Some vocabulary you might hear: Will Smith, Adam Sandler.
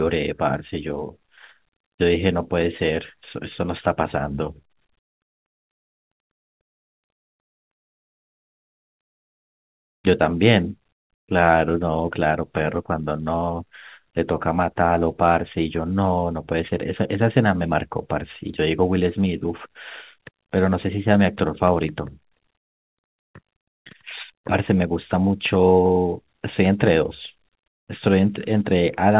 lloré, parce, yo, yo dije, no puede ser, eso, eso no está pasando. Yo también. Claro, no, claro, perro, cuando no le toca matarlo, parce, y yo no, no puede ser. Esa, esa escena me marcó, parce. Y yo digo Will Smith, uff, pero no sé si sea mi actor favorito. Parce, me gusta mucho. Estoy entre dos. Estoy ent- entre Adam